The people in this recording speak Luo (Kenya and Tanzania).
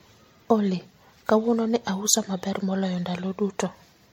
Olly, kawuono ne auso maber moloyo ndalo duto